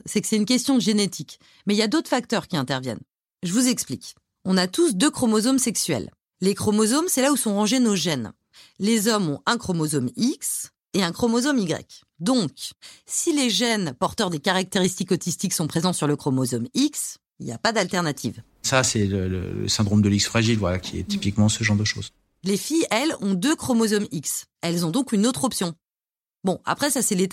c'est que c'est une question génétique. Mais il y a d'autres facteurs qui interviennent. Je vous explique. On a tous deux chromosomes sexuels. Les chromosomes, c'est là où sont rangés nos gènes. Les hommes ont un chromosome X et un chromosome Y. Donc, si les gènes porteurs des caractéristiques autistiques sont présents sur le chromosome X, il n'y a pas d'alternative. Ça, c'est le, syndrome de l'X fragile, voilà, qui est typiquement ce genre de choses. Les filles, elles, ont deux chromosomes X. Elles ont donc une autre option. Bon, après ça c'est l'état